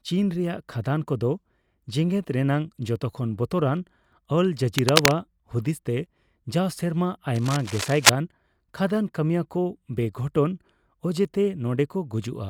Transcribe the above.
ᱪᱤᱱ ᱨᱮᱭᱟᱜ ᱠᱷᱟᱫᱟᱱ ᱠᱚᱫᱚ ᱡᱮᱜᱮᱫ ᱨᱮᱭᱟᱜ ᱡᱚᱛᱚᱠᱷᱚᱱ ᱵᱚᱛᱚᱨᱟᱱ, ᱟᱞ ᱡᱟᱹᱡᱤᱨᱟᱣᱟᱜ ᱦᱩᱫᱤᱥᱛᱮ, ᱡᱟᱣ ᱥᱮᱨᱢᱟ ᱟᱭᱢᱟ ᱜᱮᱥᱟᱭ ᱜᱟᱱ ᱠᱷᱟᱫᱟᱱ ᱠᱟᱹᱢᱤᱭᱟᱹ ᱠᱚ ᱵᱮᱼᱜᱷᱚᱴᱚᱱ ᱚᱡᱮᱛᱮ ᱱᱚᱸᱰᱮᱠᱚ ᱜᱩᱡᱩᱜᱼᱟ